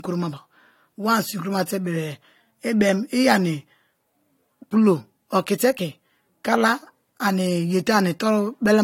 kromaba, wa ani sinkromate be-e, i beem i ani pulo okite ke ani ye te ani toru